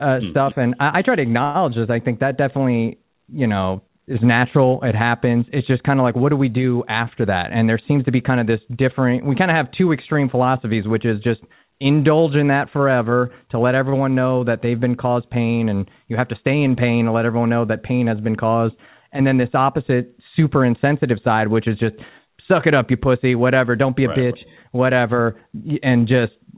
uh, hmm. stuff. And I, I, try to acknowledge this. I think that definitely, you know, is natural. It happens. It's just kind of like, what do we do after that? And there seems to be kind of this different, we kind of have two extreme philosophies, which is just indulge in that forever to let everyone know that they've been caused pain and you have to stay in pain to let everyone know that pain has been caused. And then this opposite, super insensitive side, which is just suck it up, you pussy, whatever. Don't be a right. bitch, whatever. And just,